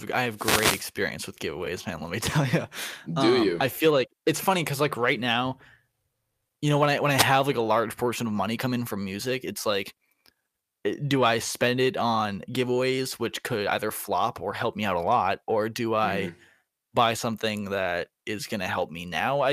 I have great experience with giveaways, man. Let me tell you. Do um, you? I feel like it's funny because like right now, you know when I when I have like a large portion of money come in from music, it's like, eh, do I spend it on giveaways, which could either flop or help me out a lot, or do I mm. buy something that is gonna help me now? I